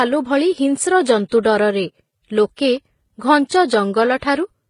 ଭଳି, ହିଂସ୍ର ଜନ୍ତୁ ଡରରେ, ଲୋକେ ଘଞ୍ଚ ଜଙ୍ଗଲଠାରୁ